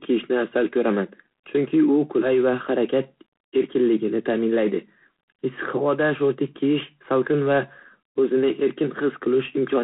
kiyishni afzal ko'raman, chunki u qulay va harakat erkinligini ta’minlaydi. Issiq havoda shortik kiyish salqin va o'zini erkin his qilish